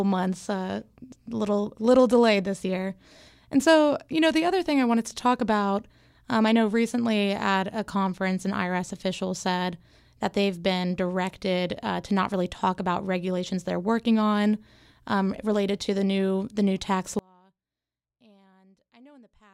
months. Uh, little, little delayed this year. And so, you know, the other thing I wanted to talk about, um, I know recently at a conference, an IRS official said that they've been directed uh, to not really talk about regulations they're working on um, related to the new the new tax past